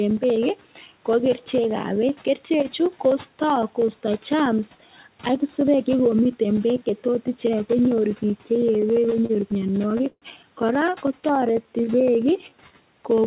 beek ii, ko kerichek ab beek. Kerichek chu koisto kosto germs ak isirek che komiten beek che tot ichek konyor bik che yee beek, konyor mianwogik, kora kotoreti beek ii kobur ko